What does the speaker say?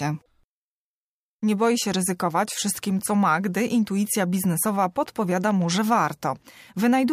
Nie boi się ryzykować wszystkim, co ma, gdy intuicja biznesowa podpowiada mu, że warto. Wynajduje